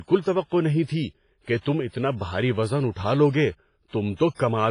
توقع نہیں تھی کہ تم اتنا بھاری وزن اٹھا لو گے، تم تو کمال